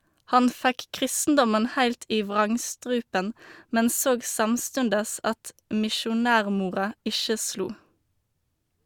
Han fekk kristendommen heilt i vrangstrupen, men såg samstundes at misjonærmora ikkje slo.